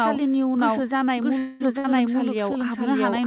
फरायसालिनि उनाव गोसो जानाय मुलुगसोलोंसालियाव हाबनो हानाय